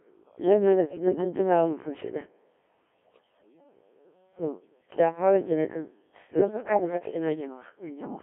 yandema tɨdebi gina ghamusɨ shɨɗɨ, to tiya fara ginakɨ conakɨm ka ɗɨnga ndu ti ɨna gyamusɨ